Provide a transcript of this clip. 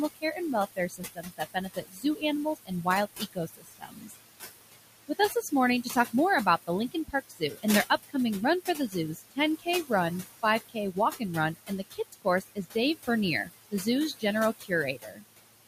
care and welfare systems that benefit zoo animals and wild ecosystems. With us this morning to talk more about the Lincoln Park Zoo and their upcoming Run for the Zoo's 10K run, 5K walk and run, and the kids course is Dave Bernier, the zoo's general curator.